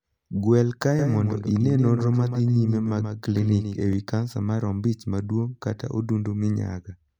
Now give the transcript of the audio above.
Gwel kae mondo ine nonro madhi nyime mag klinik e wii kansa mar ombich maduong kata odundu minyaga.